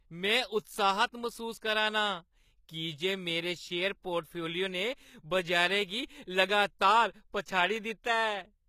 में उत्साह्त‌ मसूस करा'रना आं की जे मेरे शेयर पोर्टफोलियो ने बजारै गी लगातार पछाड़ी दित्ता ऐ।